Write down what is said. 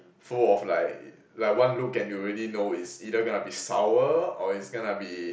full of like like one look and you already know it's either gonna be sour or it's gonna be